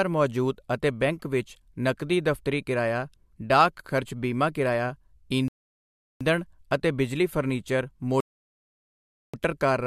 ਮੌਜੂਦ ਅਤੇ ਬੈਂਕ ਵਿੱਚ ਨਕਦੀ ਦਫ਼ਤਰੀ ਕਿਰਾਇਆ ਡਾਕ ਖਰਚ ਬੀਮਾ ਕਿਰਾਇਆ ਈਂਧਣ ਅਤੇ ਬਿਜਲੀ ਫਰਨੀਚਰ ਮੋਟਰ ਕਾਰ